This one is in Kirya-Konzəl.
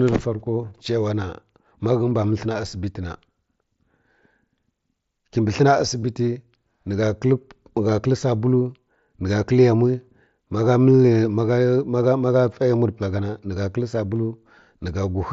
nuwi rə fanko cewa na ma ghə nyi mbw məl hə na asibiti na kibi hə na asibiti ni gha kəl sabuluwi ni gha kəl yumuwi ma gha məl ma gha ma gha fə yamwi rə pla gha na ni gha kəl subulul hi gha ghghə